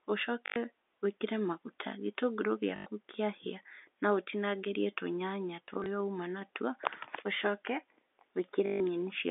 ũcoke wĩkĩre maguta. Gĩtũngũrũ gĩaku kĩahĩa, no ũtinangĩrie tũnyanya tũrĩa uma natuo, ũcoke wĩkĩre nyeni